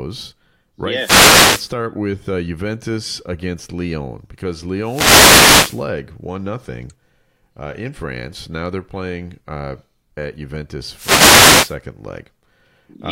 those. Right. Yeah, uh, sure. Let's start with Juventus against Lyon because Lyon won the first leg, one nothing, in France. Now they're playing at Juventus for this second leg. Um,